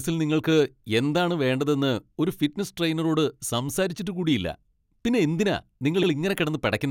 നിങ്ങൾക്ക് എന്താണ് വേണ്ടതെന്ന് ഒരു ഫിറ്റ്നസ് ട്രെയിനറോട് സംസാരിച്ചിട്ടു കൂടി ഇല്ല ,പിന്നെ എന്തിനാ നിങ്ങൾ ഇങ്ങനെ കിടന്ന് പെടയ്ക്കുന്നെ